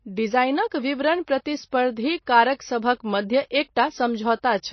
डिजाइनक विवरण प्रतिस्पर्धी कारकसभक मध्य एकटा समझौता